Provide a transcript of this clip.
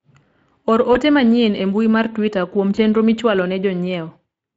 or ote manyien e mbui mar twita kuom chenro michwalo ne jonyiewo